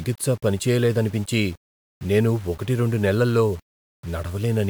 చికిత్స పనిచేయలేదనిపించి, నేను ఒకటి రెండు నెలల్లో నడవలేనని